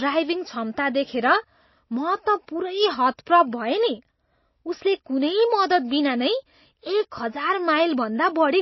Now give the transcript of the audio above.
Driving क्षमता देखेर म त पुरै हतप्रभ भएँ नि! उसले कुनै मद्दतबिना नै एक हजार माइलभन्दा बढी